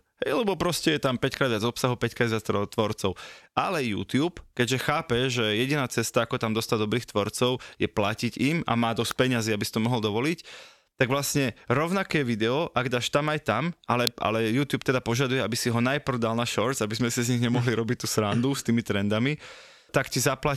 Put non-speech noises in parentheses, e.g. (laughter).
Hej, lebo proste je tam 5 krát viac obsahu, 5 krát viac tvorcov. Ale YouTube, keďže chápe, že jediná cesta, ako tam dostať dobrých tvorcov, je platiť im a má dosť peňazí, aby si to mohol dovoliť, tak vlastne rovnaké video, ak dáš tam aj tam, ale, ale YouTube teda požaduje, aby si ho najprv dal na shorts, aby sme si z nich nemohli (laughs) robiť tú srandu s tými trendami, tak ti zaplatí,